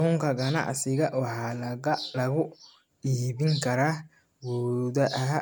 Kalluunka ganacsiga waxaa lagu iibin karaa gudaha